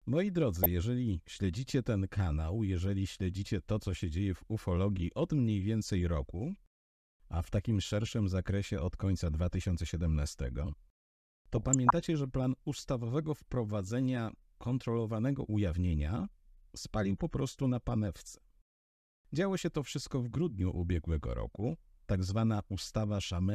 Moi drodzy, jeżeli śledzicie ten kanał, jeżeli śledzicie to, co się dzieje w ufologii od mniej więcej roku, a w takim szerszym zakresie od końca 2017. To pamiętacie, że plan ustawowego wprowadzenia kontrolowanego ujawnienia spalił po prostu na panewce. Działo się to wszystko w grudniu ubiegłego roku. Tak zwana ustawa